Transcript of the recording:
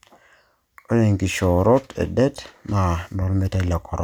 Ore enkishoorot edet na normeitai le